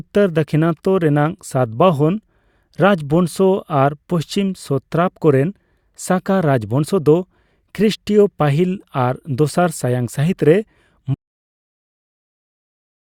ᱩᱛᱛᱚᱨ ᱫᱟᱠᱠᱷᱤᱱᱟᱛᱛᱚ ᱨᱮᱱᱟᱜ ᱥᱟᱛᱵᱟᱦᱚᱱ ᱨᱟᱡᱵᱝᱥᱚ ᱟᱨ ᱯᱚᱥᱪᱤᱢ ᱥᱚᱛᱨᱟᱯ ᱠᱚᱨᱮᱱ ᱥᱟᱠᱟ ᱨᱟᱡᱵᱚᱝᱥᱚ ᱫᱚ ᱠᱷᱨᱤᱴᱤᱭᱚ ᱯᱟᱹᱦᱤᱞ ᱟᱨ ᱫᱚᱥᱟᱨ ᱥᱟᱭᱟᱝ ᱥᱟᱹᱦᱤᱛ ᱨᱮ